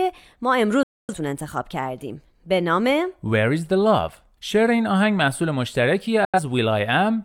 ما امروز براتون انتخاب کردیم به نام Where is the love شعر این آهنگ محصول مشترکی از Will I Am,